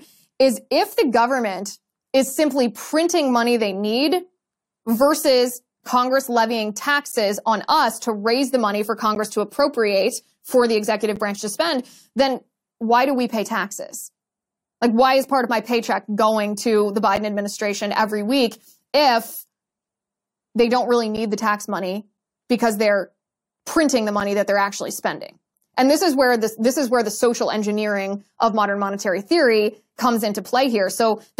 is if the government is simply printing money they need versus Congress levying taxes on us to raise the money for Congress to appropriate for the executive branch to spend, then why do we pay taxes? Like, why is part of my paycheck going to the Biden administration every week if they don't really need the tax money because they're printing the money that they're actually spending? And this is where this, this is where the social engineering of modern monetary theory comes into play here. So the